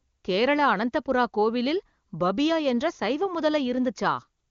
கேரளா அனந்தபுரா கோவிலில் பபியா என்ற சைவ முதலை இருந்துச்சா!